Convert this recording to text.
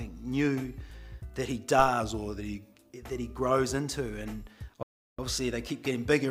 new that he does or that he that he grows into, and obviously they keep getting bigger